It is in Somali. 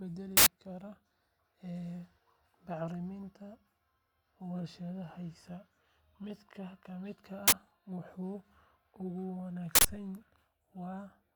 beddeli karo bacriminta warshadaysan. Mid ka mid ah kuwa ugu wanaagsan waa